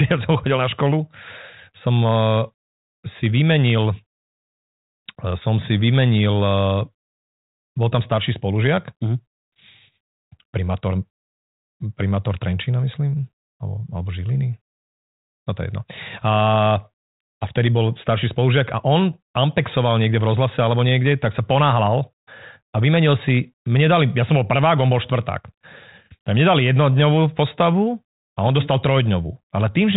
keď ja som chodil na školu, som si vymenil som si vymenil bol tam starší spolužiak, mm. primátor, primátor Trenčína, myslím, alebo, alebo Žiliny, No to je jedno. A, a vtedy bol starší spolužiak a on ampexoval niekde v rozhlase alebo niekde, tak sa ponáhlal a vymenil si, mne dali, ja som bol prvák, on bol štvrták. Tak mne dali jednodňovú postavu a on dostal trojdňovú. Ale tým, že